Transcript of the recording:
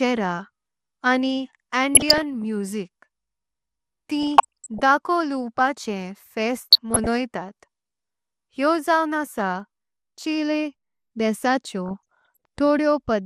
आनी। Andean music तीं धाको लूणपाचे फेस्ट मोणयोतात। हेव जाऊन आसा चिली देशाचें तोंडीयो